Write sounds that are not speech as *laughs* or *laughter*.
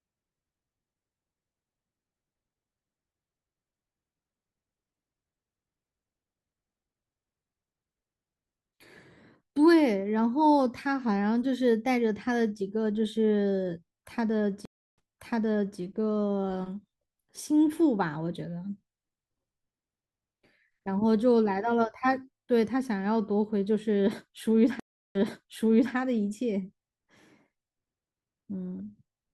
对，然后他好像就是带着他的几个，就是他的几个心腹吧，我觉得，然后就来到了他，对，他想要夺回就是 *laughs* 属于他的一切。嗯